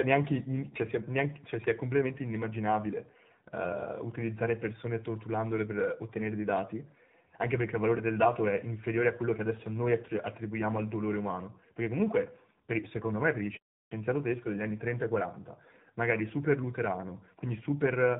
neanche, in- cioè sia, neanche- cioè sia completamente inimmaginabile eh, utilizzare persone torturandole per ottenere dei dati, anche perché il valore del dato è inferiore a quello che adesso noi attri- attribuiamo al dolore umano, perché comunque, per- secondo me, per gli scienziato tedesco degli anni 30 e 40, magari super luterano, quindi super...